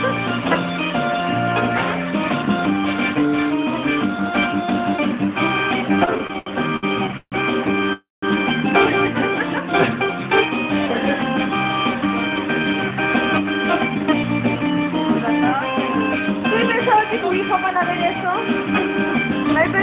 pensabas que tu hijo para ver eso?